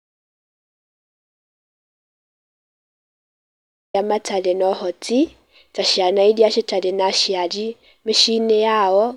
arĩa matarĩ na ũhoti, ta ciana iria citarĩ na aciari mĩciĩ-inĩ yao,